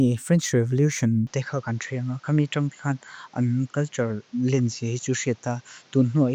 French Revolution dekha kantri anga. Kami trang khant, ang kaltsar linsi hi tsu xeta. Tunua